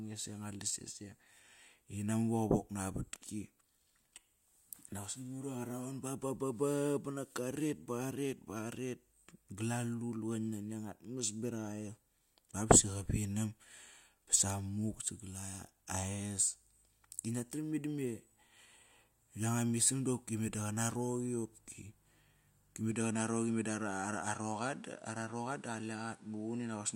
mungeseng anga laseseng inamuk iva qavok naa vatki. Doqosni, memar iva qaraor ba ba ba banak karet baqaret, ba qaret, ba qaret galalul qanam nani anga tmas berak aes ba basi qavinam samuk sagal aes. Ina tram ime dame, yanga ma isam doqopki me daqana roqi qopki, qopki me da qanaroqi, meda ara roqa, da qaleqa qatmuqun, inak osni